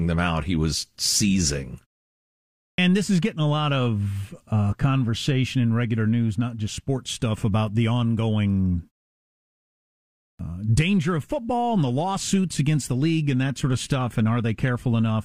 them out. He was seizing. And this is getting a lot of uh, conversation in regular news, not just sports stuff about the ongoing uh, danger of football and the lawsuits against the league and that sort of stuff. And are they careful enough?